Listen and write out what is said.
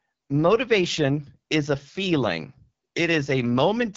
Motivation is a feeling. It is a momentary